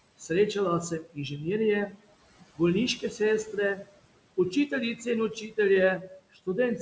Srečala sem inženirje, bolniške sestre, učiteljice in učitelje, študentske